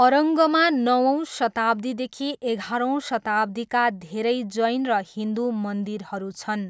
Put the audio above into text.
अरङ्गमा नवौँ शताब्दीदेखि एघारौँ शताब्दीका धेरै जैन र हिन्दु मन्दिरहरू छन्।